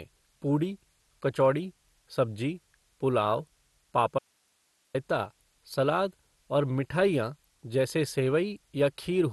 पूड़ी, कचौड़ी, सब्जी, पुलाव, पापड़, रायता, सलाद और मिठाइयां जैसे सेंवई या खीर